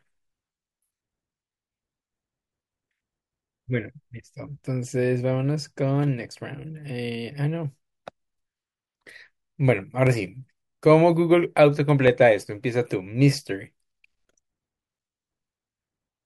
Bueno, listo. Entonces, vámonos con next round. Eh, ah, no. Bueno, ahora sí. ¿Cómo Google autocompleta esto? Empieza tú, Mr.